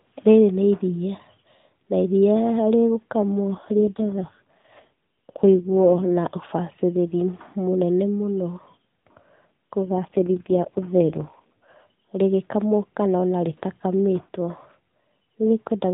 Rĩrĩ nĩ iria, na iria rĩgũkamwo rĩendaga kũigwo na ũbacĩrĩri mũnene mũno kũgacĩrithia ũtheru rĩgĩkamwo kana o na rĩtakamĩtwo. Nĩrĩkwenda